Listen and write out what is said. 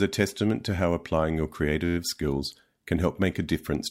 a testament to how applying your creative skills can help make a difference to